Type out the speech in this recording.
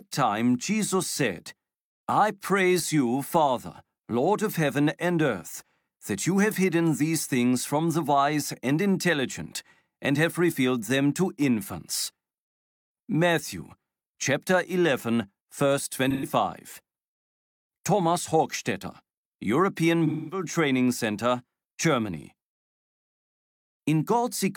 time Jesus said, I praise you, Father, Lord of heaven and earth, that you have hidden these things from the wise and intelligent, and have revealed them to infants. Matthew, chapter 11, verse 25. Thomas Hochstetter, European Training Center, Germany. In God's